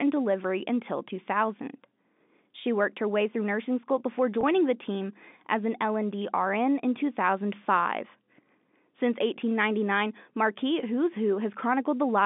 and delivery until 2000. She worked her way through nursing school before joining the team as an LND RN in 2005. Since 1899, Marquis Who's Who has chronicled the